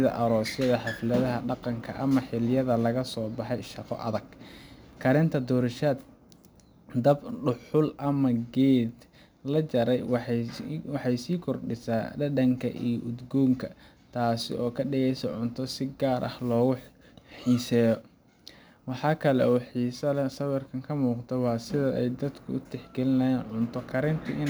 aroosyada, xafladaha dhaqanka, ama xilliyada laga soo baxay shaqo adag. Karinta dhorshada dab dhuxul ama geed la jaray waxay sii kordhisaa dhadhanka iyo udgoonka, taasoo ka dhigaysa cunto si gaar ah loogu xiiseeyo. Waxa kale oo xiisa leh oo sawirkan ka muuqda waa sida ay dadku u tixgeliyaan cunto karintu